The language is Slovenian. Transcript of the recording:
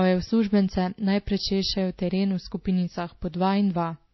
je uslužbence, naj prečešejo teren v skupinicah po dva in dva.